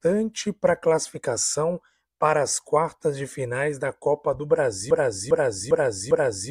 importante para a classificação para as quartas de finais da Copa do Brasil,